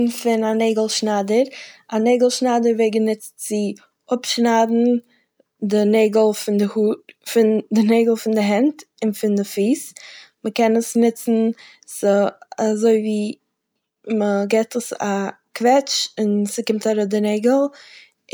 פון א נעגל שניידער? א נעגל שניידער ווערט גענוצט צו אפשניידן די נעגל פון די האר- פון די נעגל פון די הענט און פון די פיס. מ'קען עס נוצן- ס'אזויווי מ'געט עס א קוועטש, און ס'קומט אראפ די נעגל,